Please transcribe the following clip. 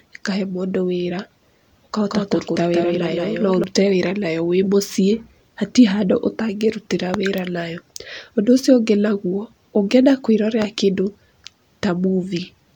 ĩkahe mũndũ wĩra, ũkahota kũruta wĩra nayo no ũrute wĩra nayo wĩmũciĩ, hati handũ ũtangĩrutĩra wĩra nayo. Ũndũ ucio ũngĩ nauo, ũngĩenda kwĩrorera kĩndũ ta movie,